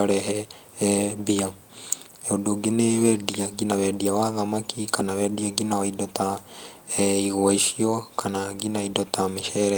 cirarehe mbia. Ũndũ ũngĩ nĩ wendia, nginya wendia wa thamaki, kana wendia nginya wa indo ta igwa icio, kana nginya indo ta mĩcere